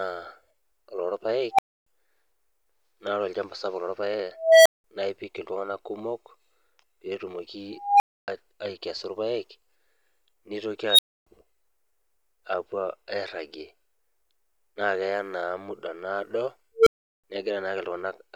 lorpaek na olchamba sapuk lorpaek na ipik kumok letumoki aikesu irpaek nitoki apuo airagie na keya na muda naado nakegira ake ltunganak